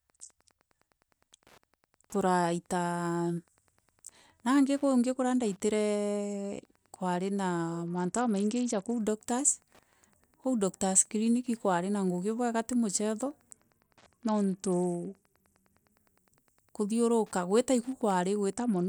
rûrataa nangi kûngi kûra ndaifire. Kwari na manto jamaingi ijakûo doctors koû doctors clinic. Kwarû na ngûgi bwega